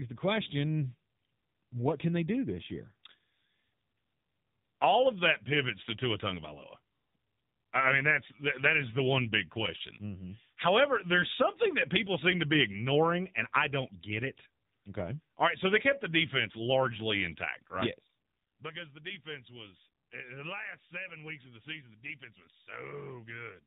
the question what can they do this year? All of that pivots to Tua Tagovailoa. I mean, that's that, that is the one big question. Mm-hmm. However, there's something that people seem to be ignoring, and I don't get it. Okay. All right. So they kept the defense largely intact, right? Yes. Because the defense was uh, the last seven weeks of the season, the defense was so good.